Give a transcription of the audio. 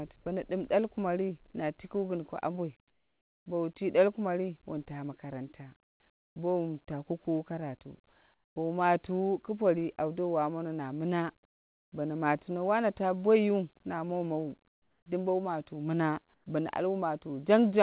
bono ɗɨm ɗwal kumatti na tikiwu gin ko amboi. Bon twi dwal kumai wun ta makaranta boi wun kukuwu karatu. Bou matuwu kɨ pori au do wamono na mɨna bono matino wa na ta boyi na momawa dum bowu matiwu muna bono alwuni wa matiwu jangjang